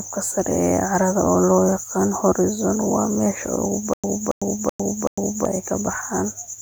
sare ee carrada, oo loo yaqaan horizon, waa meesha ugu ay ka baxaan.